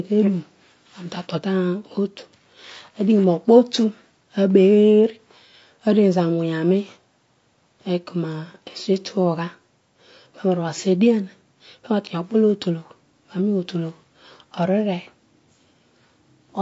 tedun pani tatol totu adighimokpo otu abeer aseieghi mawuiarol ekimesitugha pani oruosaedian ani ateny okpo olootologh mani otologh